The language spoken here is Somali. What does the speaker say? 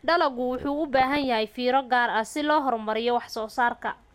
Dalaggu wuxuu u baahan yahay fiiro gaar ah si loo horumariyo wax soo saarka.